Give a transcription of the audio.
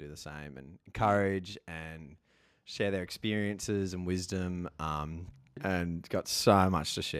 do the same and encourage and share their experiences and wisdom. Um, and got so much to share.